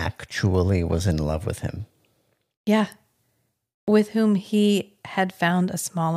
actually was in love with him. Yeah. With whom he had found a small